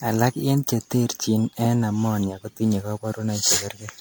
alak en cheterchin en pneumonia kotinyei kaborunoik chekergei